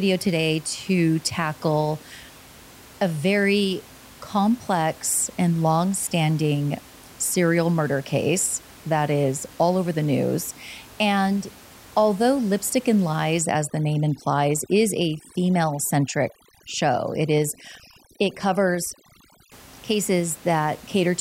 today to tackle a very complex and long-standing serial murder case that is all over the news. And although Lipstick and Lies, as the name implies, is a female centric show, it is, it covers cases that cater